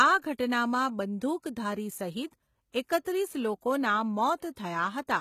આ ઘટનામાં બંદૂકધારી સહિત એકત્રીસ લોકોના મોત થયા હતા.